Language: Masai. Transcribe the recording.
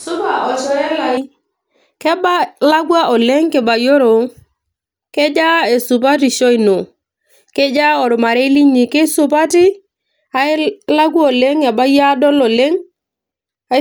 supa olchore lai kebaa, ilakua oleng kibayioro kejaa esupatisho ino kejaa ormarei linyi keisupati ilakua oleng ebayie aadol olengaisilig